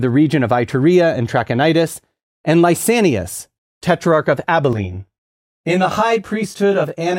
the region of Iturea and Trachonitis, and Lysanias, tetrarch of Abilene. In the high priesthood of Annas